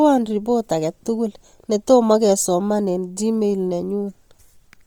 ripot age tugul netomo kesoman en gmail nenyuet